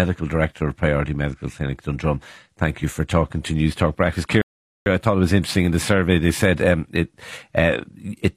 medical director of Priority Medical Clinic Dundrum. Thank you for talking to News Talk Breakfast. Ciara, I thought it was interesting in the survey. They said um, it, uh, it,